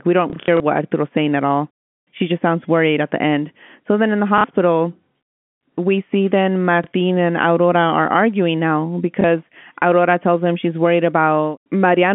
we don't hear what arturo's saying at all she just sounds worried at the end so then in the hospital we see then Martin and Aurora are arguing now because Aurora tells him she's worried about Mariano